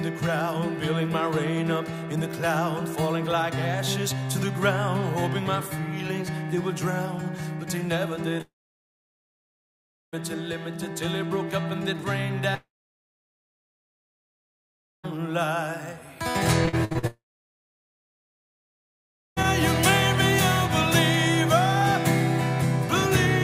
the crowd, building my rain up in the cloud, falling like ashes to the ground, hoping my feelings they would drown. But they never did, to limited till it broke up and it rained